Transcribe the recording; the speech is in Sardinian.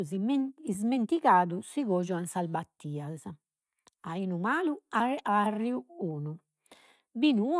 ismen ismentigadu si cojuant sas battias. Ainu malu, arriu ‘onu, binu